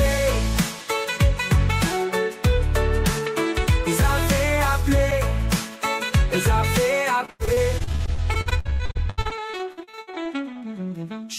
Elles avaient appelé